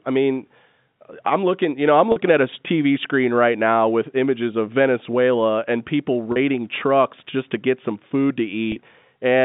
I mean, I'm looking, you know, I'm looking at a TV screen right now with images of Venezuela and people raiding trucks just to get some food to eat. And